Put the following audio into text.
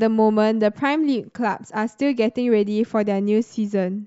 the moment the Prime League clubs are still getting ready for their new season